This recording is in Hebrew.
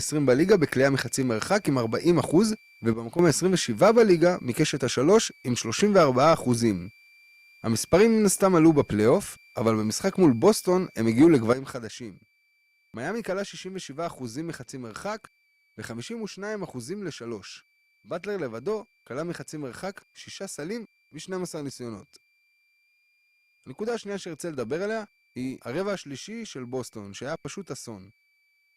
ה-20 בליגה בכלייה מחצי מרחק עם 40% ובמקום ה-27 בליגה מקשת השלוש עם 34%. המספרים מן הסתם עלו בפלייאוף, אבל במשחק מול בוסטון הם הגיעו לגבהים חדשים. מיאמי כלה 67% מחצי מרחק ו-52% לשלוש. באטלר לבדו כלה מחצי מרחק 6 סלים ו 12 ניסיונות. הנקודה השנייה שארצה לדבר עליה היא הרבע השלישי של בוסטון, שהיה פשוט אסון.